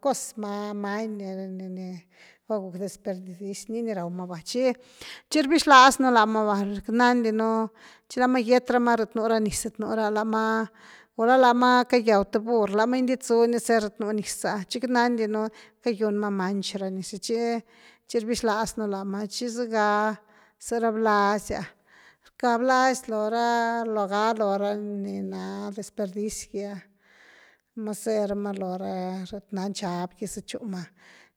cos, many ni – ni va guck desperdizyni ni raw ma va, tchi, tchi rbixláz nú la ma va, queity nandinu tchi lama giet mal at nú ra niz, láma gulá láma cagyaw th burr, láma ginditzuni cerc lat nú niz’a tchi queity nandy nú cayu ma manch ra niz gy tchi, tchi rbix láz nú lama tchi zëga ra blazy’a rca blazz lo ra logara ni ná desperdicy gy’a base lo ra lat na nxab gy satchuma,